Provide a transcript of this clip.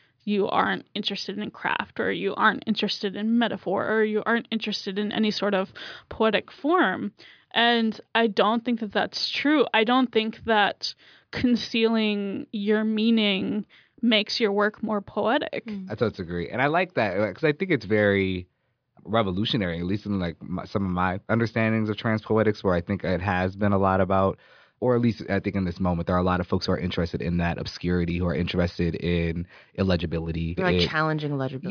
you aren't interested in craft or you aren't interested in metaphor or you aren't interested in any sort of poetic form. And I don't think that that's true. I don't think that concealing your meaning makes your work more poetic. Mm. I totally agree. And I like that because I think it's very revolutionary, at least in like my, some of my understandings of trans poetics, where I think it has been a lot about, or at least I think in this moment, there are a lot of folks who are interested in that obscurity, who are interested in illegibility, like it, challenging legibility.